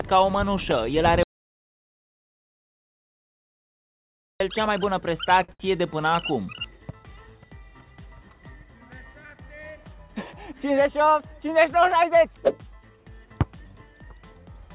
ca o mănușă. El a cea mai bună prestație de până acum. 58, 59, 60!